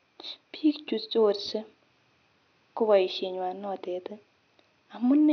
bik chu chorset nko boishenywan notet tii amunee